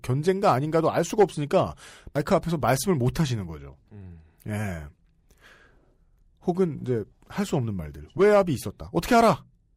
견제인가 아닌가도 알 수가 없으니까 마이크 앞에서 말씀을 못 하시는 거죠. 음. 예. 혹은 이제 할 수 없는 말들. 왜압이 있었다. 어떻게 알아?